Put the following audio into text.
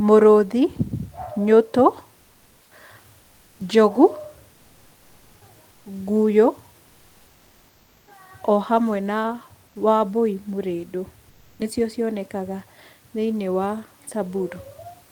Mũrũthi, nyũtũ, njogu, nguyo ohamwe na wambũi mũrĩndũ ni cio cionekaga thĩ~inĩ wa samburu.